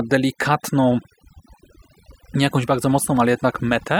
delikatną nie jakąś bardzo mocną, ale jednak metę,